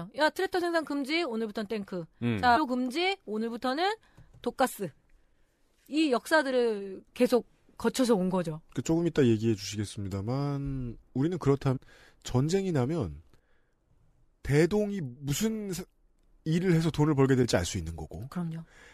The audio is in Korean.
야 트랙터 생산 금지, 오늘부터는 탱크. 음. 자 금지, 오늘부터는 독가스. 이 역사들을 계속 거쳐서 온 거죠. 그 조금 이따 얘기해 주시겠습니다만 우리는 그렇다면 전쟁이 나면 대동이 무슨 일을 해서 돈을 벌게 될지 알 수 있는 거고. 그럼요.